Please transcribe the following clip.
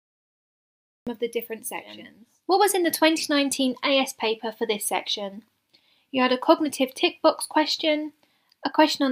AS of the different sections. What was in the 2019 AS paper for this section? You had a cognitive tick box question, a question on